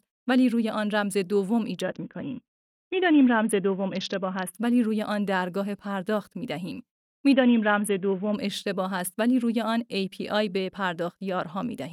ولی روی آن رمز دوم ایجاد می کنیم. دانیم رمز دوم اشتباه است ولی روی آن درگاه پرداخت می دهیم. دانیم رمز دوم اشتباه است ولی روی آن API به پرداختیارها می دهیم.